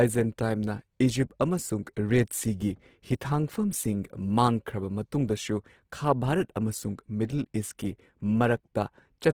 ꯕꯥꯏꯖꯟꯇꯥꯢꯝꯅ Egypt ꯑꯃꯁꯨꯡ Red ꯁꯤꯒꯤ ꯍꯤꯊꯥꯡꯐꯝꯁꯤꯡ ꯃꯥꯡꯈꯤꯕ ꯃꯇꯨꯡꯗꯁꯨ ꯈꯥ ꯚꯥꯔꯠ ꯑꯃꯁꯨꯡ ꯃꯤꯗꯜ ꯏꯁꯠꯀꯤ ꯃꯔꯛꯇ